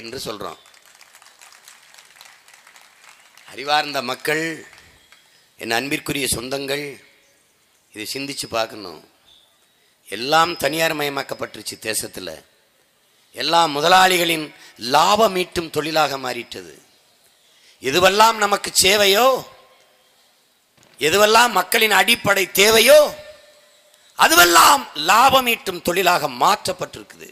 என்று சொல்கிறோம் அறிவார்ந்த மக்கள் என் அன்பிற்குரிய சொந்தங்கள் இது சிந்திச்சு பார்க்கணும் எல்லாம் தனியார் மயமாக்கப்பட்டுருச்சு தேசத்தில் எல்லாம் முதலாளிகளின் லாபம் ஈட்டும் தொழிலாக மாறிட்டது எதுவெல்லாம் நமக்கு சேவையோ எதுவெல்லாம் மக்களின் அடிப்படை தேவையோ அதுவெல்லாம் லாபம் ஈட்டும் தொழிலாக மாற்றப்பட்டிருக்குது